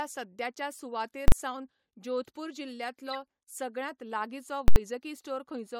सद्याच्या सुवातेर सावन जोधपूर जिल्ल्यातलो सगळ्यांत लागींचो वैजकी स्टोर खंयचो?